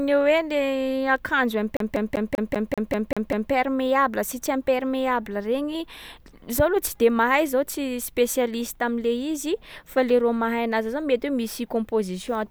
hoe- le akanjo imperméable sy tsy imperméable regny, zaho loha tsy de mahay, zaho tsy spécialiste am’le izy. Fa le rô mahay anazy ao zany mety hoe misy composition